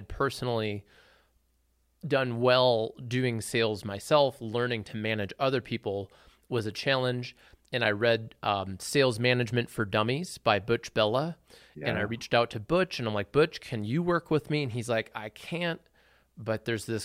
personally done well doing sales myself learning to manage other people was a challenge and I read um, Sales Management for Dummies by Butch Bellah. Yeah. And I reached out to Butch and I'm like, Butch, can you work with me? And he's like, I can't, but there's this